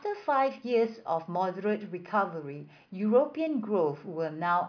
five years of moderate recovery European growth were now